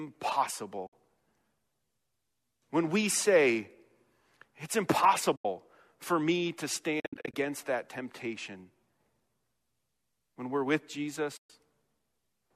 impossible. When we say, It's impossible for me to stand against that temptation, when we're with Jesus,